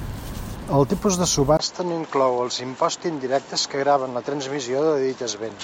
El tipus de subhasta no inclou els imposts indirectes que graven la transmissió de dites béns.